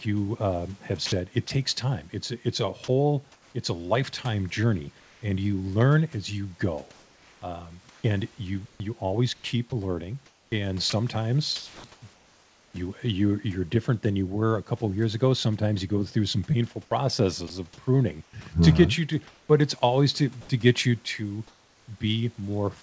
you uh, have said, it takes time. It's it's a whole it's a lifetime journey, and you learn as you go. Um, and you you always keep learning, and sometimes you you you're different than you were a couple years ago. Sometimes you go through some painful processes of pruning to get uh-huh. you to, but it's always to to get you to be more